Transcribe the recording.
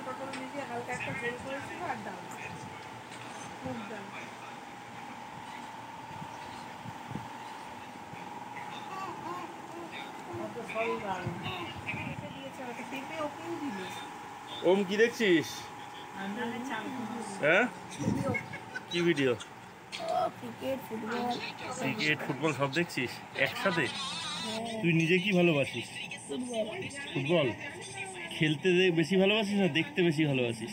ওম কি দেখছিস হ্যাঁ কি ভিডিও ক্রিকেট ফুটবল সব দেখছিস একসাথে হ্যাঁ। তুই নিজে কি ভালোবাসিস ফুটবল খেলতে বেশি ভালোবাসিস না দেখতে বেশি ভালোবাসিস